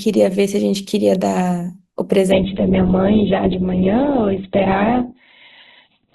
queria ver se a gente queria dar o presente da minha mãe já de manhã ou esperar.